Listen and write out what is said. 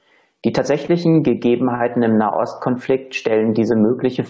Die tatsächlichen Gegebenheiten im Nahost-Konflikt stellen diese mögliche